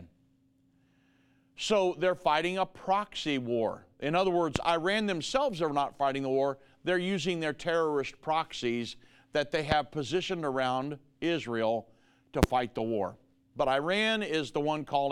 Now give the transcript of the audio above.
So they're fighting a proxy war. In other words, Iran themselves are not fighting the war, they're using their terrorist proxies that they have positioned around Israel to fight the war. But Iran is the one calling